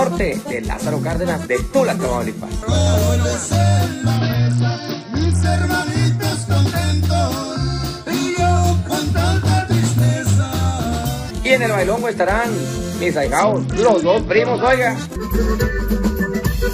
norte de Lázaro Cárdenas de Tula, Tamaulipas. Y en el bailongo estarán mis ahijados, los dos primos, oiga.